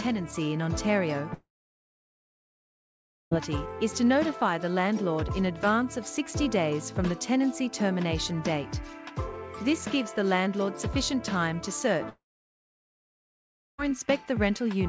tenancy in Ontario, formality is to notify the landlord in advance of 60 days from the tenancy termination date. This gives the landlord sufficient time to search inspect the rental unit